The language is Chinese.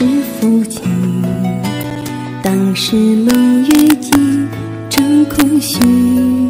抚起。当时盟约尽成空虚，